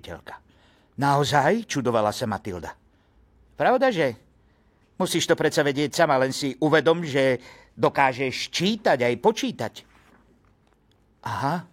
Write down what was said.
učiteľka. Naozaj? Čudovala sa Matilda. Pravda, že? Musíš to predsa vedieť sama, len si uvedom, že dokážeš čítať aj počítať. Aha,